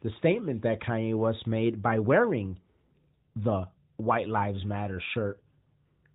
the statement that Kanye West made by wearing the White Lives Matter shirt